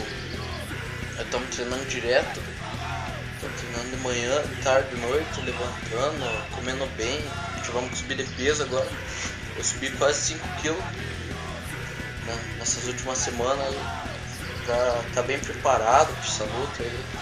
estamos treinando direto, tô treinando de manhã, tarde, noite, levantando, comendo bem, vamos subir de peso agora. Eu subi quase 5 kg né? nessas últimas semanas. Tá, tá bem preparado para essa luta aí.